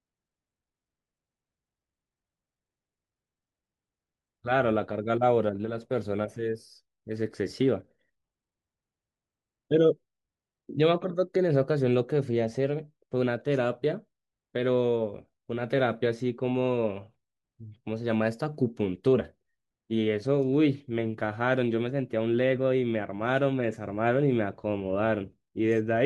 Claro, la carga laboral de las personas es, es excesiva. Pero Yo me acuerdo que en esa ocasión lo que fui a hacer fue una terapia, pero una terapia así como, ¿cómo se llama esto? Acupuntura. Y eso, uy, me encajaron. Yo me sentía un Lego y me armaron, me desarmaron y me acomodaron. Y desde